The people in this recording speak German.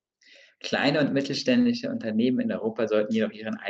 Kleine und mittelständische Unternehmen in Europa sollten jedoch ihren